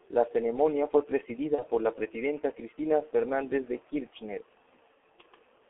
La ceremonia fue presidida por la Presidenta Cristina Fernández de Kirchner.